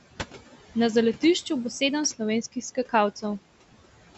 Na zaletišču bo sedem slovenskih skakalcev.